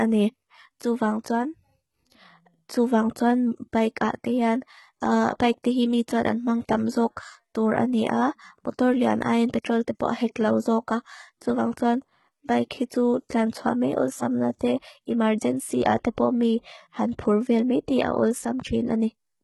ani. Tuvang tuan. Tuvang tuan baik a tehi an. Baik tehi mi tuan an mang tamzok tur ani a. Motor lian a in petrol tepo a hek lau zoka. Tuvang tuan baiki tu tan tua me aul sam na te. Emergenci a tepo mi han purvil me te a aul sam trin ani.